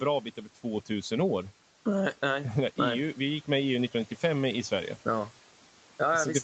bra bit över 2000 år. Nej, nej, nej. E vi gick med i EU 1995 i Sverige. Ja. Ja, så visst. det